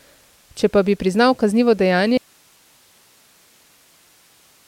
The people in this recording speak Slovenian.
Če pa bi priznal kaznivo dejanje